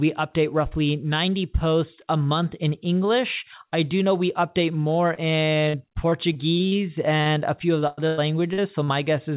we update roughly 90 posts a month in English. I do know we update more in Portuguese and a few of the other languages. So my guess is